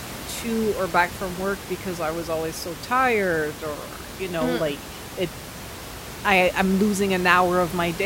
to or back from work because i was always so tired or you know mm. like it i i'm losing an hour of my day